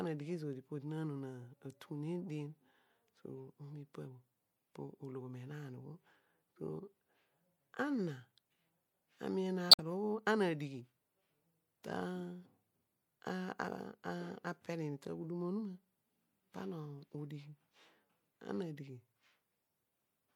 ana adighi zodi podi na non atughuneen dian, so omo ipa bho po ologho m enaan bho, ana amiin aar aar bho ana adighi ta ah ah tapelin, ta aghudum onuma modigh pana odighi ineghe dio